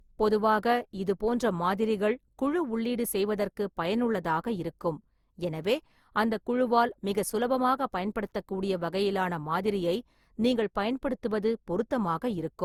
பொதுவாக, இது போன்ற மாதிரிகள் குழு உள்ளீடு செய்வதற்குப் பயனுள்ளதாக இருக்கும், எனவே அந்தக் குழுவால் மிகச் சுலபமாகப் பயன்படுத்தக்கூடிய வகையிலான மாதிரியை நீங்கள் பயன்படுத்துவது பொருத்தமாக இருக்கும்.